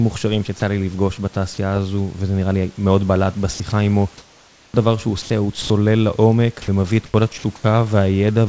מוכשרים שיצא לי לפגוש בתעשייה הזו, וזה נראה לי מאוד בלט בשיחה עימו. דבר שהוא עושה, הוא צולל לעומק ומביא את כל התשוקה והידע